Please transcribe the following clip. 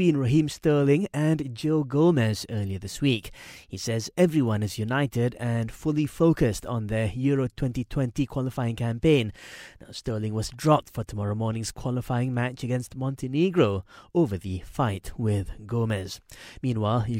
Raheem Sterling and Joe Gomez earlier this week. He says everyone is united and fully focused on their Euro 2020 qualifying campaign. Now, Sterling was dropped for tomorrow morning's qualifying match against Montenegro over the fight with Gomez. Meanwhile, you